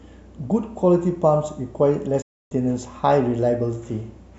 good quality pumps require less maintenance high reliability